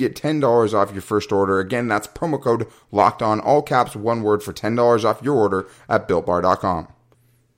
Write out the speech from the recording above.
get $10 off your first order. Again, that's promo code locked on, all caps, one word for $10 off your order at builtbar.com.